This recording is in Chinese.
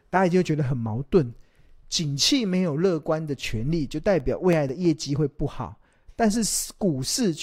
大家就觉得很矛盾：景气没有乐观的权利，就代表未来的业绩会不好。但是股市